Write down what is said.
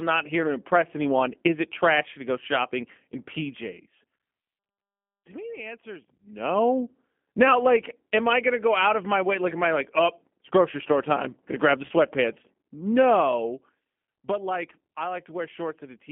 I'm not here to impress anyone. Is it trashy to go shopping in PJs? To me, the answer is no. Now, like, am I going to go out of my way? Like, am I like, oh, it's grocery store time. Going to grab the sweatpants. No. But like, I like to wear shorts and a t